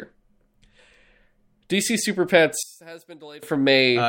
DC Super Pets has been delayed from May oh,